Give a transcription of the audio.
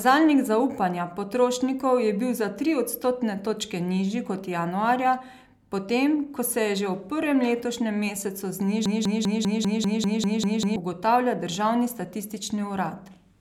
Kazalnik zaupanja potrošnikov je bil za tri odstotne točke nižji kot januarja, potem ko se je že v prvem letošnjem mesecu znižal ugotavlja državni statistični urad.